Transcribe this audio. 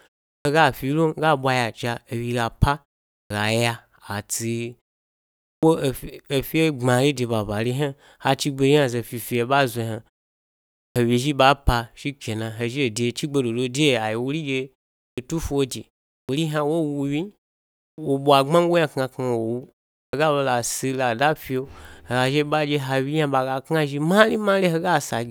hega filon go ɓun yacha, enyi ga pa, hega ya atsi-ko efye, efye-gbmari de babari yna ha chigbe ɗye hna zo fifi yna, ebe a zo yna. He wyi zhi ɓa pa shikena, he zhi he de chigbe dodo de yo ayi wori ɗye 24d. Wori hna wow u wyim, wo ɓwa gbmango hna kna kna wow u hega lo la si la da fyo, hega zhi be ɓa ɗye ha wyi hna ɓaya knazhi mari mari, hega esa